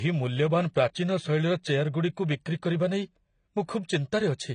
ଏହି ମୂଲ୍ୟବାନ ପ୍ରାଚୀନ ଶୈଳୀର ଚେୟାରଗୁଡ଼ିକୁ ବିକ୍ରି କରିବା ନେଇ ମୁଁ ଖୁବ୍ ଚିନ୍ତାରେ ଅଛି।